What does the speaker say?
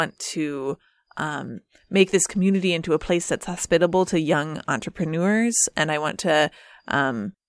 to um, make this community into a place that's hospitable to young entrepreneurs. And I want to, um,